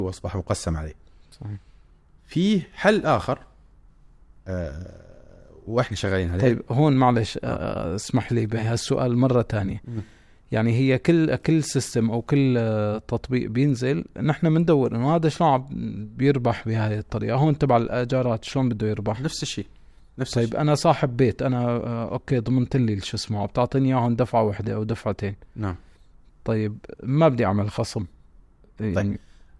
واصبح مقسم علي. صحيح. في حل اخر أه واحنا شغالين عليه. طيب هون معلش آه، اسمح لي بهالسؤال مره ثانيه. يعني هي كل كل سيستم او كل آه، تطبيق بينزل نحن بندور انه هذا شلون عم بيربح بهاي الطريقه هون تبع الاجارات شلون بده يربح نفس الشيء نفس طيب الشي. انا صاحب بيت انا آه، اوكي ضمنت لي شو اسمه بتعطيني اياهم دفعه واحده او دفعتين نعم طيب ما بدي اعمل خصم طيب، يعني طيب